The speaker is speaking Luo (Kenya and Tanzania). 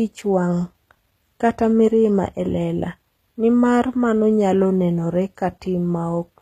ich wang' kata mirima e lela, nimar mano nyalo nenore ka tim maok